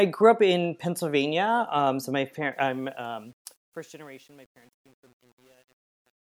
grew up in pennsylvania um, so my parent i'm um, first generation. My parents came from India in the 70s.